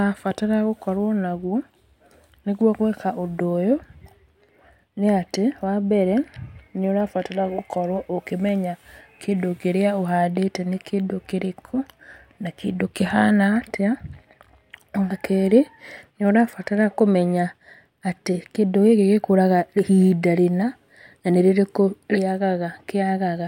ũrabatara gũkorwo naguo nĩguo gwĩka ũndũ ũyũ nĩ atĩ wa mbere nĩ ũrabatara gũkorwo ũkĩmenya kĩndũ kĩrĩa ũhandĩte nĩ kĩndũ kĩrĩkũ na kĩndũ kĩhana atĩa. Wa kerĩ nĩ ũrabatara kũmenya atĩ kĩndũ gĩkĩ gĩkũraga ihinda rĩna na nĩ rĩrĩkũ kĩagaga.